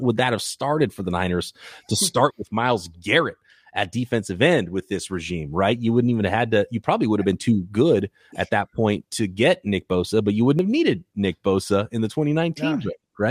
would that have started for the Niners to hmm. start with Myles Garrett at defensive end with this regime, right? You wouldn't even have had to, you probably would have been too good at that point to get Nick Bosa, but you wouldn't have needed Nick Bosa in the 2019 yeah. draft, right?